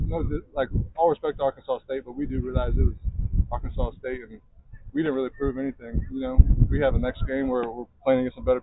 no, like all respect to Arkansas State, but we do realize it was Arkansas State, and we didn't really prove anything. You know, we have a next game where we're playing against some better